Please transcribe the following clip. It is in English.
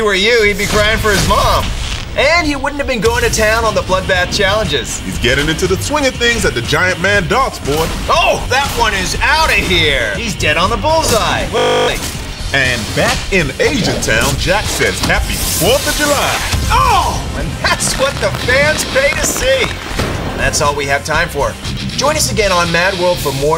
were you, he'd be crying for his mom. And he wouldn't have been going to town on the bloodbath challenges. He's getting into the swing of things at the Giant Man Darts board. Oh, that one is out of here. He's dead on the bullseye, literally. And back in Asiatown, Jack says happy 4th of July. Oh, and that's what the fans pay to see. that's all we have time for. Join us again on MadWorld for more